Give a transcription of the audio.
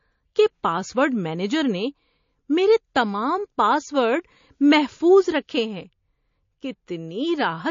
کہ password manager نے میرے تمام پاس ورڈ محفوظ رکھے ہیں۔ کتنی راحت